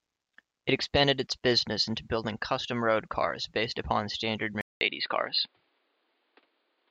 It expanded its business into building "custom" road cars based upon standard Mercedes cars.